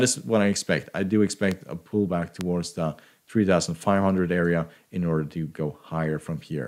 is what I expect. I do expect a pullback towards the 3,500 area in order to go higher from here.